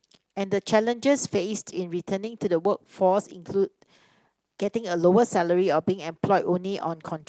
and the challenges faced in returning to the workforce include getting a lower salary or being employed only on